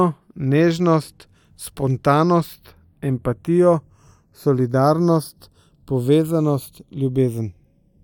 nežnost, spontanost, empatijo, solidarnost, povezanost, ljubezen.